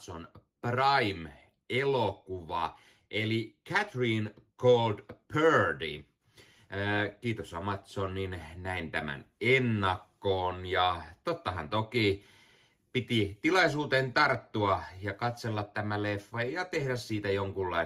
Prime-elokuva, eli Catherine Cold Purdy. Kiitos Amazonin, näin tämän ennakkoon ja tottahan toki piti tilaisuuteen tarttua ja katsella tämä leffa ja tehdä siitä jonkunlaista